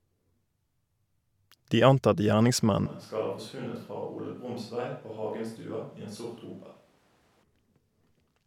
De antatte gjerningsmennene skal ha forsvunnet fra Ole Brumsvei på Haugenstua i en sort Opel.